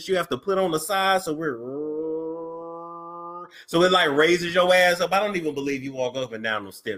you have to put on the side. So we're so it like raises your ass up. I don't even believe you walk up and down those steps.